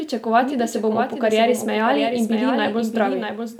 Ni pričakovati, da se bomo po karieri smejali in bili najbolj